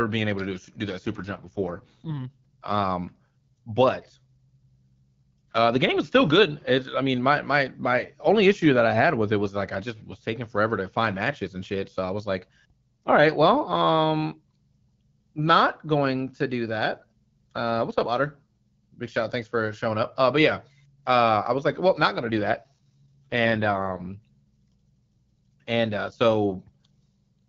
remember being able to do do that super jump before. Mm. Um, but uh, the game is still good. It, I mean, my my my only issue that I had with it was like I just was taking forever to find matches and shit. So I was like, all right, well, um, not going to do that. Uh, what's up, Otter? Big shout, thanks for showing up. Uh, but yeah, uh, I was like, well, not gonna do that, and um, and uh, so